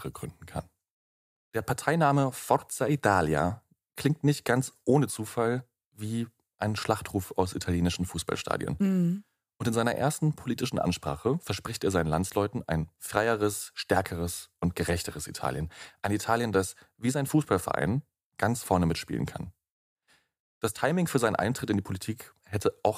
gründen kann. Der Parteiname Forza Italia klingt nicht ganz ohne Zufall wie ein Schlachtruf aus italienischen Fußballstadien. Mhm. Und in seiner ersten politischen Ansprache verspricht er seinen Landsleuten ein freieres, stärkeres und gerechteres Italien. Ein Italien, das, wie sein Fußballverein, ganz vorne mitspielen kann. Das Timing für seinen Eintritt in die Politik hätte auch